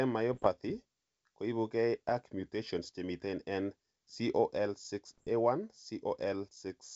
myopathy koipuge ag mutations chemiten en COL6A1, COL6A2